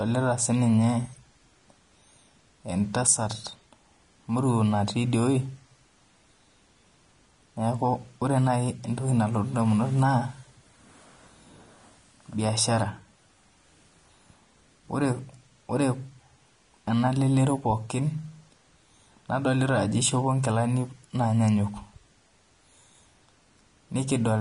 adolita sinye entasat moruo natii inewueji ore nai entoki nalotu ndamunot na biashara ore enalelero pooki nadolta ajo ishopo nkilani nanyanyuk nikidolta